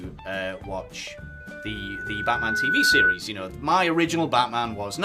uh, watch the the Batman TV series. You know, my original Batman was